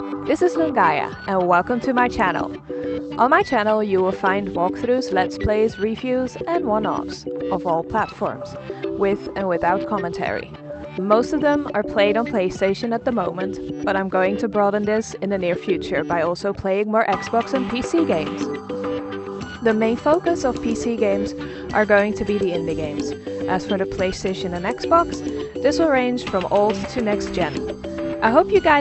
this is Lungaia and welcome to my channel. On my channel you will find walkthroughs, let's plays, reviews and one-offs of all platforms, with and without commentary. Most of them are played on PlayStation at the moment, but I'm going to broaden this in the near future by also playing more Xbox and PC games. The main focus of PC games are going to be the indie games. As for the PlayStation and Xbox, this will range from old to next gen. I hope you guys